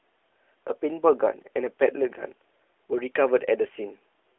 a paintball gun and pellet gun were recovered at the scene